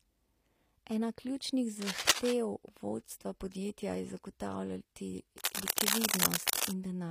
Ena ključnih zahtev vodstva podjetja je zagotavljati likvidnost in